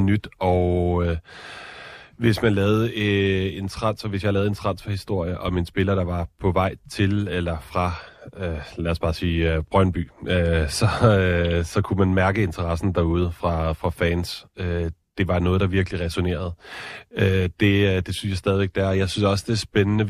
nyt, og... Øh, hvis man lavede øh, en transfer, hvis jeg lavede en transferhistorie om en spiller, der var på vej til eller fra, øh, lad os bare sige, øh, Brøndby, øh, så, øh, så kunne man mærke interessen derude fra, fra fans. Øh, det var noget, der virkelig resonerede. Øh, det, øh, det synes jeg stadigvæk, der. Jeg synes også, det er spændende,